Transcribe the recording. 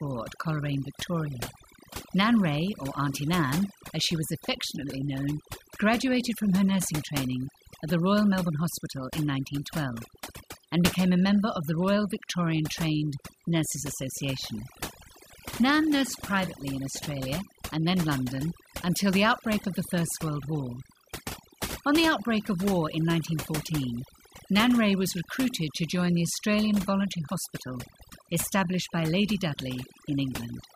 at Coleraine, Victoria, Nan Reay, or Auntie Nan, as she was affectionately known, graduated from her nursing training at the Royal Melbourne Hospital in 1912 and became a member of the Royal Victorian Trained Nurses Association. Nan nursed privately in Australia and then London until the outbreak of the First World War. On the outbreak of war in 1914, Nan Reay was recruited to join the Australian Voluntary Hospital, established by Lady Dudley in England.